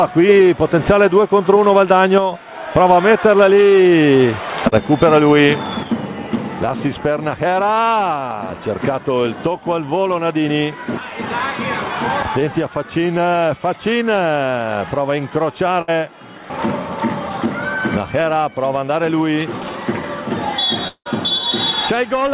qui, potenziale 2 contro 1 Valdagno, prova a metterla lì, la recupera lui L'assis per Nachera, ha cercato il tocco al volo Nadini. Attenti a Faccin, Faccin prova a incrociare. Nachera prova ad andare lui. C'è il gol,